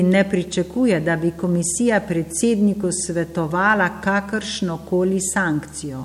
ne pričakuje, da bi komisija predsedniku svetovala kakršnokoli sankcijo.